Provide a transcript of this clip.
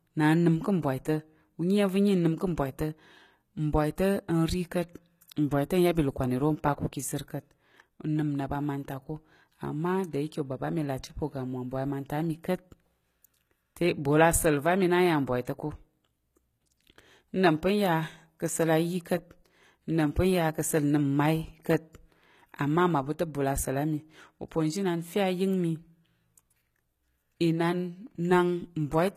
Na nəm kə ngbwai tá u nyi iyəm vo nyi nnəm ka̱ ngbwai ta ngbwai ta̱ ngrə kat. Ngbwaita ngyam ilumkwan iro ngpa ka̱ kat. Ng nəm nap a manta ko "amma da yake" ubaba mə lacit pa̱ oga ng mwa ngbwai a manta amə na ng ya ngbwa tə ko ng dom pa ng ya kə səl ayə kat. Ng dom pa̱ ngya kə səl ngnəm ng mai kat. "Amma" mabu tə bol asəl amə. Uponzhi inan nang ngbwai